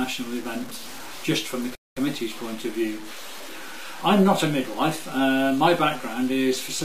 international event just from the committee's point of view. I'm not a midwife, uh, my background is